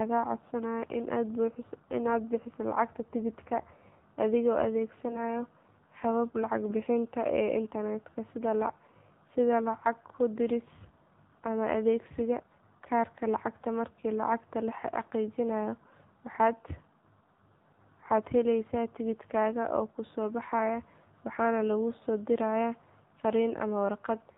lagaa codsanayaa in aad bixiso lacagta tigidhka adigoo adeegsanaya hababka lacag bixinta ee internetka sida lacag ku diris ama adeegsiga kaarka lacagta markii lacagta la xaqiijiyo waxaad helaysaa tigidhkaaga oo kuusoo baxaya waxaana laguusoo dirayaa farriin ama warqad